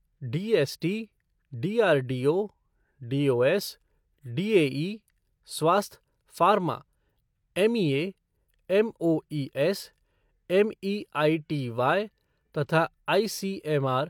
DST, DRDO, DOS, DAE, स्वास्थ, pharma, MEA, MOES, MEITY तथा ICMR